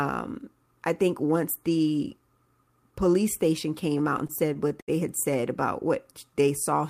um, i think once the police station came out and said what they had said about what they saw